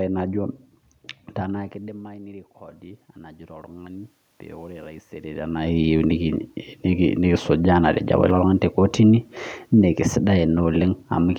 najo tenakidumayu nirekodi enetejo ilo tunganu metaa ore taisere nikiyieu niyiolou enatejo apa ilo tungani tekotini na kesidai ina oleng na